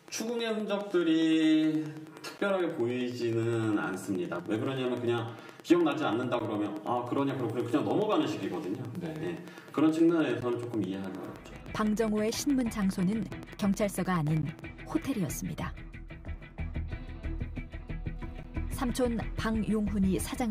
추궁의 흔적들이 특별하게 보이지는 않습니다. 왜 그러냐면 그냥 기억나지 않는다 그러면 아 그러냐 그러고 그냥 넘어가는 식이거든요. 네. 네. 그런 측면에서는 조금 이해하기 어죠 방정호의 신문 장소는 경찰서가 아닌 호텔이었습니다. 삼촌 방용훈이 사장으로